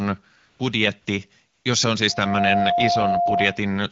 budjetti, jos se on siis tämmöinen ison budjetin